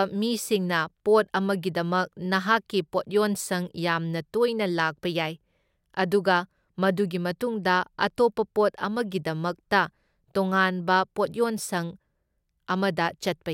ꯃꯤꯁꯤꯡꯅ ꯄꯣꯠ ꯑꯃꯒꯤꯗꯃꯛ ꯅꯍꯥꯛꯀꯤ ꯄꯣꯠꯌꯣꯟꯁꯪ ꯌꯥꯝꯅ ꯇꯣꯏꯅ ꯂꯥꯛꯄ ꯌꯥꯏ, ꯑꯗꯨꯒ ꯃꯗꯨꯒꯤ ꯃꯇꯨꯡꯗ ꯑꯇꯣꯞꯄ ꯄꯣꯠ ꯑꯃꯒꯤꯗꯃꯀꯇ ꯇꯣꯉꯥꯟꯕ ꯄꯣꯠꯌꯣꯟꯁꯪ ꯑꯃꯗ ꯆꯠꯄ